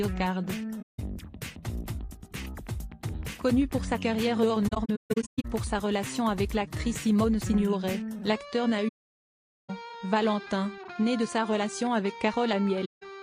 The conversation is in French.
myocarde. Connu pour sa carrière hors norme mais aussi pour sa relation avec l'actrice Simone Signoret, l'acteur n'a eu Valentin, né de sa relation avec Carole Amiel,